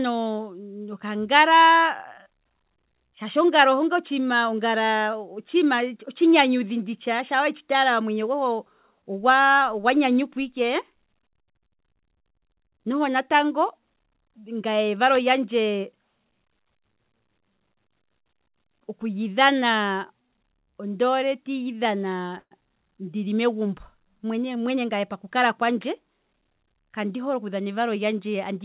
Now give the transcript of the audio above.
no- noka ngala, shaashi ongala oho ngaa otshima otshi nyanyudhi nditshi, sha wetshi tala omwenyo gohe ogwa nyanyukwa ike, noho natango ngaye evalo lyandje, okuli dhana, ondoole tandi lidhana ndili megumbo, ngaye mwene mwene poku kala kwandje kandi hole andi lyi